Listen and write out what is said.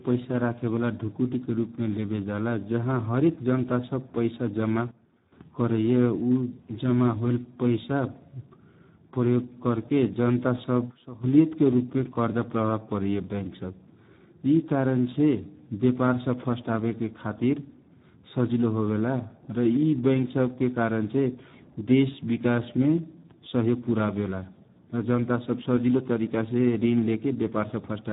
पैसा राखे बाला ढुकुटी के रूपमे लेवे जाला जाहाँ हरेक जनता सब पैसा जामा करेला ओकरा खातिर बैंक व्याज देवेला उ जामा होयल पैसा जनता सबके सहुलियत के रूपमे क कर्जा पैसा प्रभाव करेला बैंक सब यि कारणासे व्यापार सब फस्टावे के खातीर सजिलो होवेला यि वैक सबके कारण छे देश विकास मे सहयोग पुर्यावेला आ जनता सब सजिलो तरिका से रिण लेकर व्यापार सब